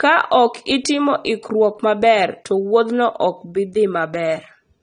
Kaok itimo ikruok maber, to wuodhino ok bi dhi maber.